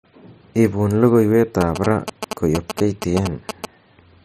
ipun logoiwet ab raa koyob ktn